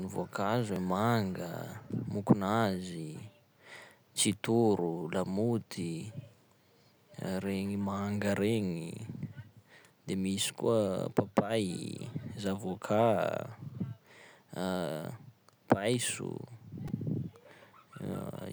voankazo: manga, mokonazy, tsitôro, lamoty, regny manga regny, de misy koa papay, zavôka, paiso,